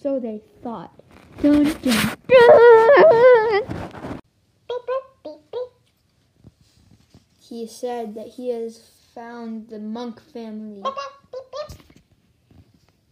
so they thought. Dun, dun, dun. He said that he has found the Monk family.